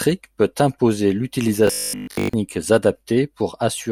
peut imposer l’utilisation de techniques adaptées pour assurer